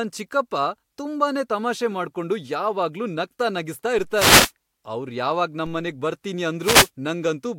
ನನ್ ಚಿಕ್ಕಪ್ಪ ತುಂಬಾನೇ ತಮಾಷೆ ಮಾಡ್ಕೊಂಡು ಯಾವಾಗ್ಲೂ ನಗ್ತಾ ನಗಿಸ್ತಾ ಇರ್ತಾರೆ, ಅವ್ರ್ ಯಾವಾಗ್ ನಮ್ಮನೆಗ್ ಬರ್ತೀನಿ ಅಂದ್ರೂ ನಂಗಂತೂ